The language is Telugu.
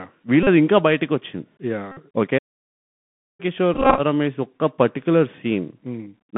వీళ్ళది ఇంకా బయటకు వచ్చింది ఓకే కిషోర్ రావు రమేష్ ఒక్క పర్టికులర్ సీన్ hmm.